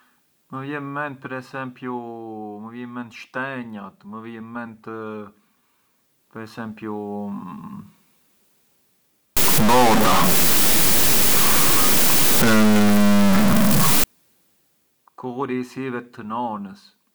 panin më mirë ë se një ncallatë se ka më ghustë, një panin, per esempiu mënd i vum një panin me proshutu, mozzarella kumdhamure e mayonese, ncallatën pran e ham mbrënvet, come contornu kur ham njatr shurbes.